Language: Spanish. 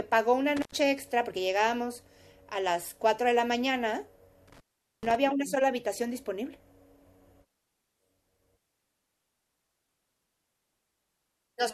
pagó una noche extra porque llegábamos a las 4 de la mañana había una sola habitación disponible. Nos